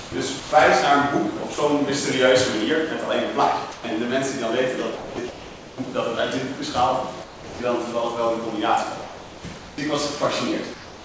dus verwijst naar een boek op zo'n mysterieuze manier met alleen een plaatje. En de mensen die dan weten dat dit dat het uit dit boek is gehaald, je dan toevallig wel een combinatie hebt. Dus ik was gefascineerd.